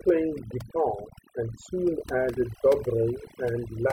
playing guitar and soon added dobro and lap